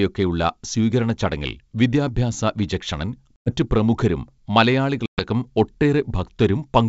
എന്നിവയൊക്കെയുള്ള സ്വീകരണച്ചടങ്ങിൽ വിദ്യാഭ്യാസ വിചക്ഷണൻ മറ്റു പ്രമുഖരും മലയാളികളടക്കം ഒട്ടേറെ ഭക്തരും